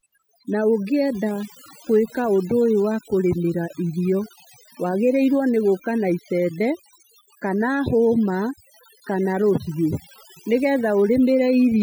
na ũngĩenda gwĩka ũndũ ũyũ wa kũrĩmĩra irio, wagĩrĩirwo nĩ gũka na icembe kana hũma, kana rũhiũ. Nĩgetha ũrĩmĩre irio,